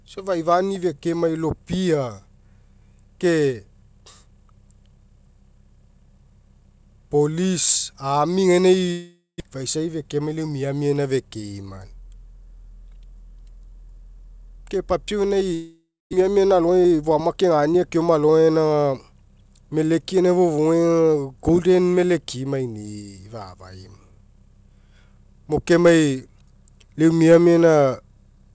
isa faifani'i fekemai lopia ke polue army gainai faisai fekemai lau eu miamia gaina fekeina. Ke papiau gainai miamia alogai foama kegania keoma alogai golden meleki'i manii fa'afai'i.